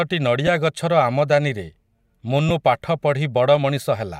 ନଡ଼ିଆଗଛର ଆମଦାନିରେ, ମୁନୁ ପାଠ ପଢ଼ି ବଡ଼ ମଣିଷ ହେଲା ।